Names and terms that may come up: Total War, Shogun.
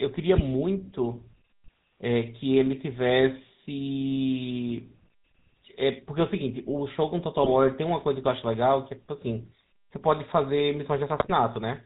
eu queria muito é, que ele tivesse. É, porque é o seguinte: o Shogun Total War tem uma coisa que eu acho legal, que é tipo assim: você pode fazer missões de assassinato, né?